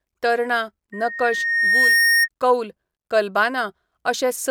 तरणा, नकश, गुल, कौल, कल्बाना अशे स